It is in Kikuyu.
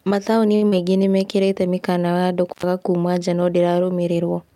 Mataũni maingĩ nĩmekĩrĩte mĩkana wa andũ kwaga kuuma nja no ndĩrarũmĩrĩrwo.